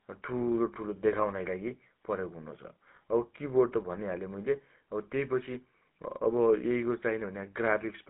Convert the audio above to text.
ठूलो ठूलो देखाउनाइ लागि प्रयोग हुनोछ । अब किबोर्ड त भनिहाले मुइले । अब तेइपछि अब एइको चाइने भन्या ग्राफिक्स